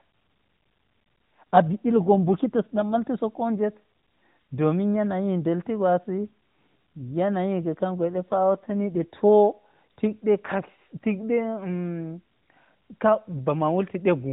aba̱ ilgon mbuki ta̱s ɗam nja malti so ko njet. Domin yanayi nda̱lti gwasi yanayi ka̱ kangwe ta̱ ni ɗe paa we ti wo tik ɗe shaksh tik ɗe kap ba man wulti ɗe tik ɗe guu,